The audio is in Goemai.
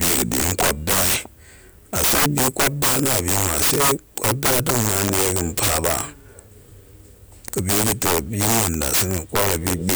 bi ga denkwapdai, ase bi kwapda na abima? Ase kwapda tong muan a dega̱n pap a? Ga̱bi ga̱ terep yil na̱ nda̱sa̱na̱,